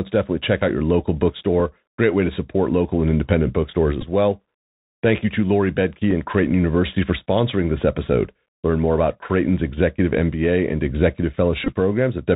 Definitely check out your local bookstore. Great way to support local and independent bookstores as well. Thank you to Lori Bedke and Creighton University for sponsoring this episode. Learn more about Creighton's Executive MBA and Executive Fellowship programs at